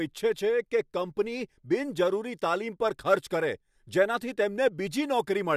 ઈચ્છે છે કે કંપની બિનજરૂરી તાલીમ પર ખર્ચ કરે, જેનાથી તેમને બીજી નોકરી મળે.